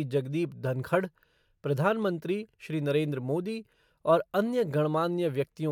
जगदीप धनखड़, प्रधानमंत्री श्री नरेन्द्र मोदी और अन्य गणमान्य व्यक्तियों